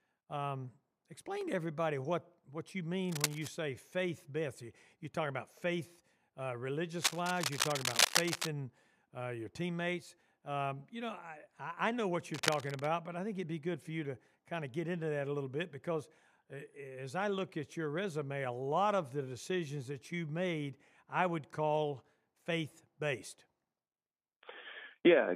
Um, explain to everybody what, what you mean when you say faith based. You, you're talking about faith, uh, religious lives, you're talking about faith in uh, your teammates. Um, you know, I, I know what you're talking about, but I think it'd be good for you to kind of get into that a little bit because uh, as I look at your resume, a lot of the decisions that you made, I would call faith based. Yeah,